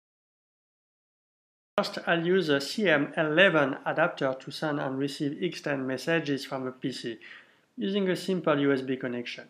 First, I'll use a CM11 adapter to send and receive X10 messages from a PC using a simple USB connection.